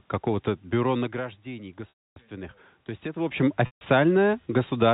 какого-то бюро награждений государственных. То есть это, в общем, официальная